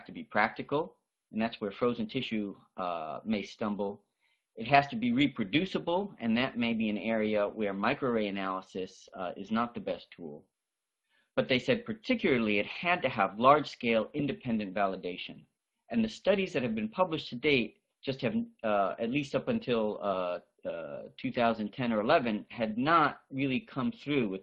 to be practical, and that's where frozen tissue uh, may stumble. It has to be reproducible, and that may be an area where microarray analysis uh, is not the best tool. But they said particularly it had to have large-scale independent validation. And the studies that have been published to date just have, uh, at least up until uh, uh 2010 or 11, had not really come through with